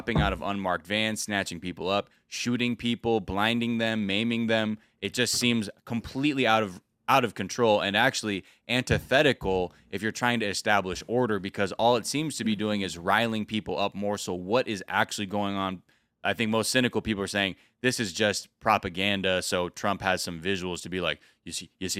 out of unmarked vans, snatching people up, shooting people, blinding them, maiming them. It just seems completely out of out of control and actually antithetical if you're trying to establish order because all it seems to be doing is riling people up more so what is actually going on I think most cynical people are saying this is just propaganda. So Trump has some visuals to be like, you see, you see